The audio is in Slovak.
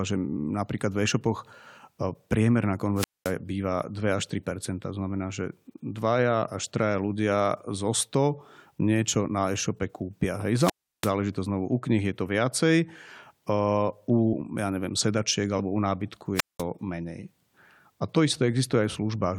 že napríklad v e-shopoch e, priemerná konverzia býva 2 až 3 To znamená, že dvaja až traja ľudia zo 100 niečo na e-shope kúpia. Hej. záleží to znovu. U knih je to viacej, e, u, ja neviem, sedačiek alebo u nábytku to menej. A to isté existuje aj v službách,